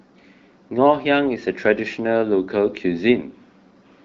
Ngoh Hiang is a Traditional Local Cuisine